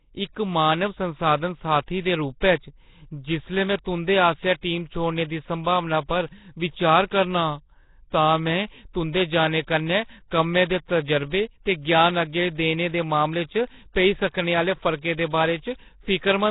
इक मानव संसाधन साथी दे रूपै च, जिसलै में तुंʼदे आसेआ टीम छोड़ने दी संभावना पर बिचार करना आं, तां में तुंʼदे जाने कन्नै कम्मै दे तजरबे ते ज्ञान अग्गें देने दे मामले च पेई सकने आह्‌ले फर्कै दे बारे च फिकरमंद